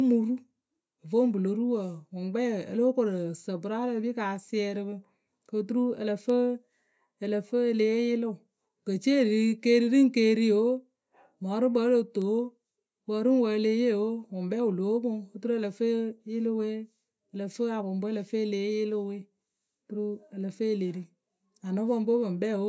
ŋ mǝ ru. Voŋ pǝ lo ru wǝǝ, wǝ ŋkpɛ o lóo koru ǝ sǝ bʊraarǝ e kpii kɨ asiɛrɩ pǝ kɨ oturu ǝ lǝ fǝ e le yee yɩlɩɩwʊ wǝ ke ce wǝ ri keeri ri ŋ keeri o, mɔrʊkpǝ wǝ́ o lo toŋ o wǝ ri ŋ ;wǝ e le yee o wǝ ŋkpɛ wǝ lóo poŋ oturu ǝ lǝ fǝ apɔŋpǝwe e le yee yɩlɩwe oturu ǝ lǝ fǝ e le ri. Anɔpɔŋpǝwe pǝ ŋkpɛ o